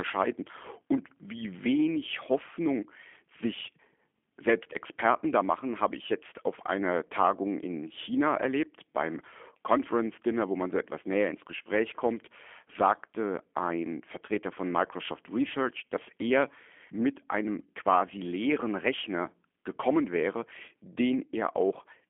unterscheiden und wie wenig Hoffnung sich selbst Experten da machen, habe ich jetzt auf einer Tagung in China erlebt, beim Conference Dinner, wo man so etwas näher ins Gespräch kommt, sagte ein Vertreter von Microsoft Research, dass er mit einem quasi leeren Rechner gekommen wäre, den er auch